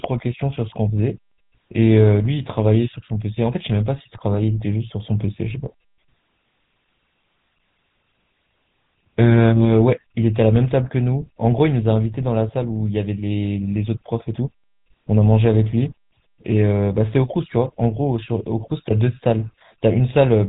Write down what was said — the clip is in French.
trois questions sur ce qu'on faisait. Et euh, lui, il travaillait sur son PC. En fait, je sais même pas s'il travaillait, il était juste sur son PC, je sais pas. Euh, ouais, il était à la même table que nous. En gros, il nous a invités dans la salle où il y avait les, les autres profs et tout. On a mangé avec lui. Et euh, bah, c'était au Crous, tu vois. En gros, sur, au Crous, t'as deux salles. T'as une salle euh,